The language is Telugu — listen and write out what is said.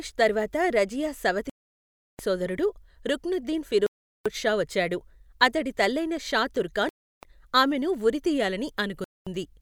తర్వాత రజియా సవతి సోదరుడు రుక్నుద్దీన్ ఫిరోజ్ షా వచ్చాడు, అతడి తల్లైన షా తుర్కాన్ ఆమెను ఉరితీయాలని అనుకుంది.